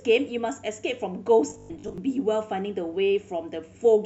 game you must escape from ghost and zombie while finding the way from the foggy